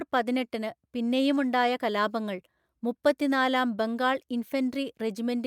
പതിനെട്ടിന് പിന്നെയുമുണ്ടായ കലാപങ്ങൾ മുപ്പത്തിനാലാം ബംഗാൾ ഇൻഫൻട്രി റെജിമെൻ്റിൻ്റെ